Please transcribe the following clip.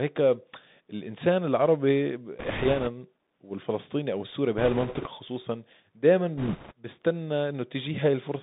وهيك الانسان العربي احيانا والفلسطيني او السوري بهالمنطقه خصوصا دائما بستنى انه تجي هاي الفرصه